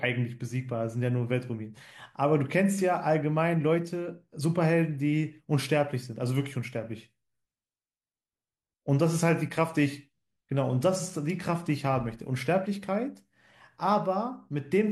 eigentlich besiegbar, das sind ja nur Weltruinen. Aber du kennst ja allgemein Leute, Superhelden, die unsterblich sind, also wirklich unsterblich. Und das ist halt die Kraft, die ich, genau, und das ist die Kraft, die ich haben möchte. Unsterblichkeit, aber mit dem